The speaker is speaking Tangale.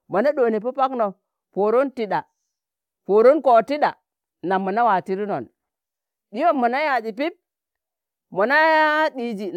mo na ɗoone Po Pakno Purun tiɗa, Purun ko tiɗa nam mona waa tidunon, ɗiyom mona yaazi Pip mona yaa ɗiji